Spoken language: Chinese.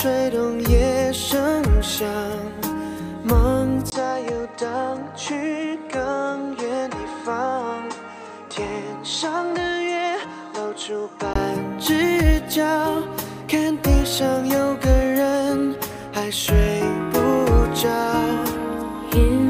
梦在游荡，去更远地方。天上的月露出半只角，看地上有个人还睡不着。云